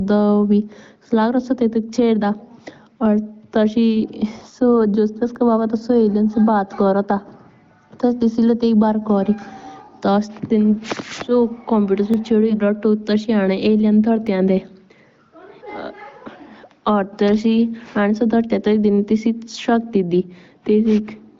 दबी लग रोन से तेतुक चेड्डा या तोसी जो तेस्का बाबा होन ता से अलियान से बात कोंटा।